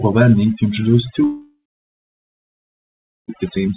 overwhelming to introduce two the same